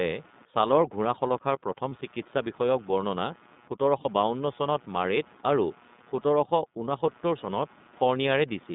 ছালৰ ঘোঁৰাশলখাৰ প্ৰথম চিকিৎসা বিষয়ক বৰ্ণনা ১৭৫২ চনত মাৰেট আৰু ১৭৬৯ চনত ফ’ৰ্নিয়াৰে দিছিল।